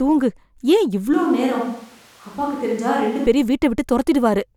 தூங்கு ஏன் இவ்வளோ நேரம், அப்பாக்கு தெரிஞ்சா இரண்டு பேரையும் வீட்ட விட்டு தொரத்திருவாரு